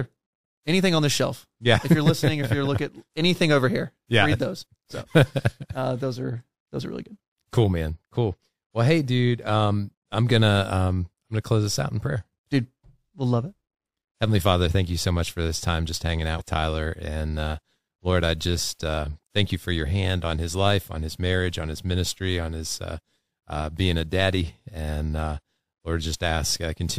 anything on the shelf. Yeah. If you're listening, if you're looking at anything over here, yeah. read those. So uh, those are those are really good. Cool, man. Cool. Well, hey, dude. Um, I'm gonna um, I'm gonna close this out in prayer. Dude, we'll love it. Heavenly Father, thank you so much for this time, just hanging out with Tyler. And uh, Lord, I just uh, thank you for your hand on his life, on his marriage, on his ministry, on his uh, uh, being a daddy. And uh, Lord, just ask